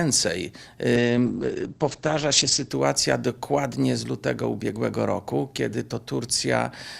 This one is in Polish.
więcej, powtarza się sytuacja dokładnie z lutego ubiegłego roku, kiedy to Turcja